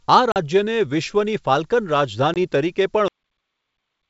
આ રાજ્યને 'વિશ્વની ફાલ્કન રાજધાની' તરીકે પણ છે.